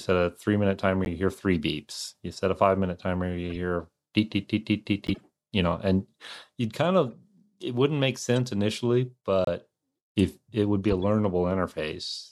set a three minute timer, you hear three beeps. You set a five minute timer, you hear deet, deet, deet, deet, deet, deet, you know, and you'd kind of, it wouldn't make sense initially, but if it would be a learnable interface.